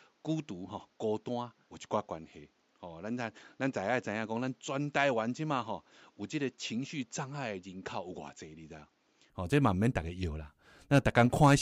孤独吼、孤单，有一寡关系哦。咱咱知影知影讲，咱专台湾即嘛吼，有这个情绪障碍人口有偌济，你知？了，哦，这慢慢逐个摇啦。那逐天看